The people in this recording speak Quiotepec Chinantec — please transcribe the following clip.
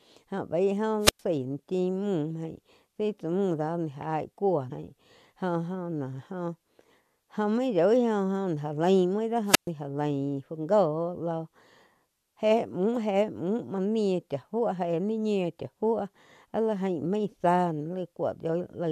jóh baí jóh zaí chín múh ain tsi íh tsá múh ni gái cúo jo-jo noh jó maíg yói go óh ja lian móu ih dó já lain fu góh lóh éh mún, éh mún nih chá fuo éh ni ñiuh chá fio áh lí jaín main záh li cúo laig